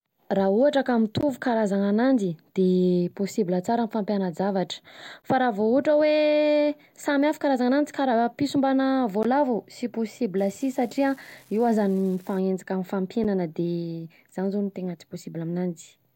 Raha ohatra ka mitovy karazana ananjy de possible tsara mifampiana-javatra fa raha vao ohatra hoe: samy hafa karazana ananjy karaha piso mbana voalavo sy possible si satria an, io aza mifanenjika mifampihinana de, zany zao no tegna tsy possible aminanjy.